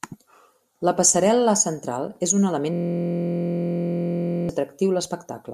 La passarel·la central és un element atractiu l'espectacle.